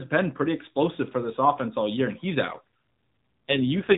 been pretty explosive for this offense all year, and he's out. And you think